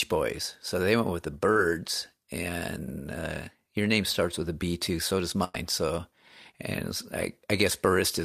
Boys. So they went with the Byrds, and uh, your name starts with a B too, so does mine. So, and I, I guess barista